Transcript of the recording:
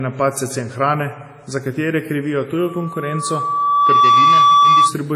na padce cen hrane, za katere krivijo tujo konkurenco, trgovine in